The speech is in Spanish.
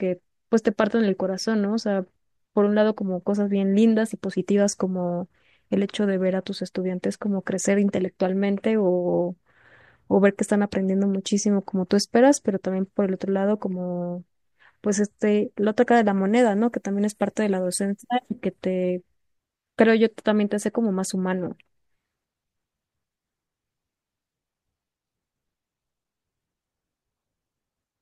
que pues te parten el corazón, ¿no? O sea, por un lado como cosas bien lindas y positivas como el hecho de ver a tus estudiantes como crecer intelectualmente o, o ver que están aprendiendo muchísimo como tú esperas, pero también por el otro lado como pues este, la otra cara de la moneda, ¿no? Que también es parte de la docencia y que te, creo yo, también te hace como más humano.